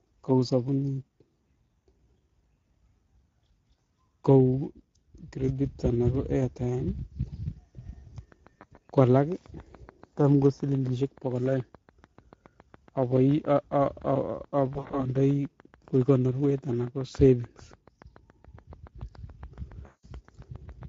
kou sobunit kou credit anan ko airtime ko alak tam kosilingisiek bogol oeng akoi um ondoi koik konorwet anan ko savings